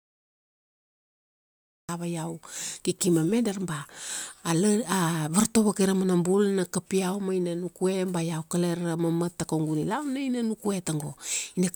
ni ava iau, kiki mame, dar ba a la, a vartovo kai ra mana bul na kap iau ma ina nukue ba iau kale ra mamat ta kaugu nilaun, na ina nukue tago, ina